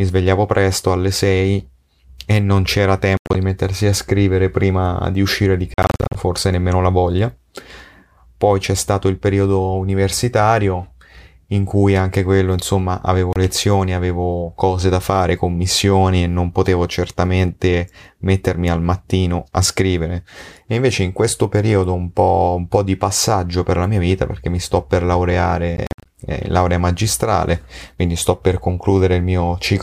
svegliavo presto alle 6 e non c'era tempo di mettersi a scrivere prima di uscire di casa, forse nemmeno la voglia. Poi c'è stato il periodo universitario in cui anche quello, insomma, avevo lezioni, avevo cose da fare, commissioni e non potevo certamente mettermi al mattino a scrivere. E invece in questo periodo un po', un po di passaggio per la mia vita, perché mi sto per laureare eh, laurea magistrale, quindi sto per concludere il mio ciclo